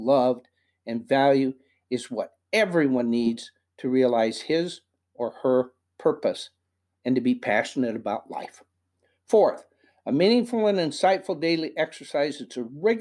loved and valued is what Everyone needs to realize his or her purpose and to be passionate about life. Fourth, a meaningful and insightful daily exercise is to